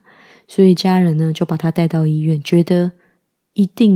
所以家人呢就把他带到医院，觉得一定